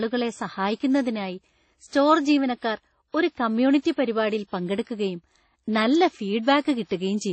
ആളുകളെ സഹായിക്കുന്നതിനായി സ്റ്റോർ ജീവനക്കാർ ഒരു കമ്മ്യൂണിറ്റി പരിപാടിയിൽ പങ്കെടുക്കുകയും നല്ല ഫീഡ്ബാക്ക് കിട്ടുകയും